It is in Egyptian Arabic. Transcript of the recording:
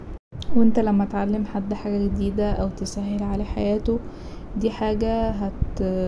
وانت لما تعلم حد حاجة جديدة أو تسهل عليه حياته دي حاجة هت-